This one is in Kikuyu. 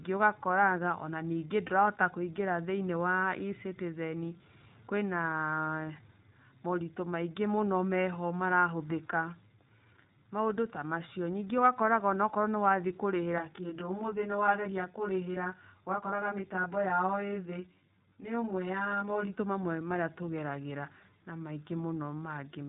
ũgakoraga ona ningĩ ndũrahota kũingĩra thĩinie wa E-citizen kwina moritũ maingĩ mũno meho marahũthĩka, maũndũ ta macio, nyingĩ ũgakoraga onokorwo niwathiĩ kũrĩhĩra kĩndũ ũmũthĩ nĩwathiĩ kũrĩhĩra ũgakoraga mĩtambo yao ĩthĩ nĩ ũmwe ya moritũ maria tũgeragĩra na maingĩ mũno mangĩ